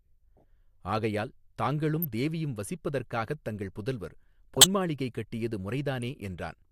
ஆகையால் தாங்களும் தேவியும் வசிப்பதற்காகத் தங்கள் புதல்வர் பொன்மாளிகை கட்டியது முறைதானே என்றான்.